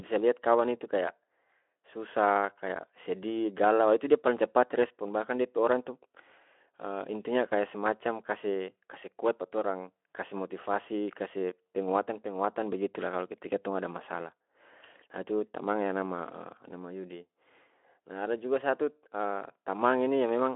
bisa liat kawan itu kaya susah kaya sedih galau itu dia paling capat respon bahkan dia pe orang tu intinya kaya semacam kase- kase kuat pa torang kase motivasi kase penguatan-penguatan begitulah kalu ketika tong ada masalah ah itu tamang yang nama nama yudi nah ada juga satut tamang ini yang memang